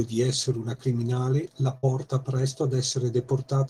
di essere una criminale la porta presto ad essere deportata